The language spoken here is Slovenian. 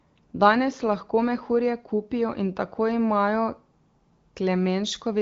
Danes lahko mehurje kupijo in tako imajo Klemenškovi